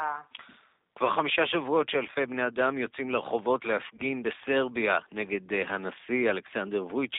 כבר חמישה שבועות שאלפי בני אדם יוצאים לרחובות להפגין בסרביה נגד אה, הנשיא אלכסנדר וויצ'יץ',